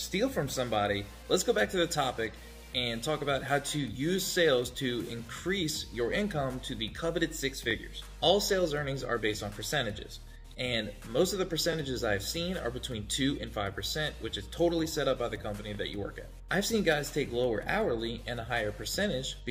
steal from somebody, let's go back to the topic and talk about how to use sales to increase your income to the coveted six figures. All sales earnings are based on percentages. And most of the percentages I've seen are between 2 and 5%, which is totally set up by the company that you work at. I've seen guys take lower hourly and a higher percentage